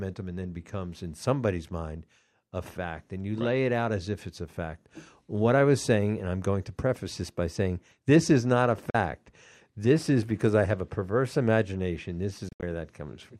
momentum and then becomes in somebody's mind a fact, and you right. lay it out as if it's a fact. What I was saying, and I'm going to preface this by saying this is not a fact. This is because I have a perverse imagination. This is where that comes. From.